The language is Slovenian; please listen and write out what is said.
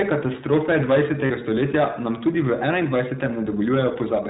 katastrofe dvajsetega stoletja nam tudi v enaindvajsetem ne dovoljujejo pozabe.